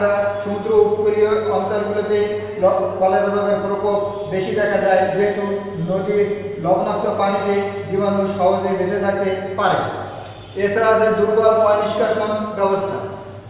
সমুদ্র উপকূলীয় অঞ্চলগুলোতে ফলের রোগের প্রকোপ বেশি দেখা যায় যেহেতু নদীর লবণাক্ত পানিতে জীবাণু সহজে বেঁচে থাকতে পারে এছাড়া আছে দুর্বল পয় নিষ্কাশন ব্যবস্থা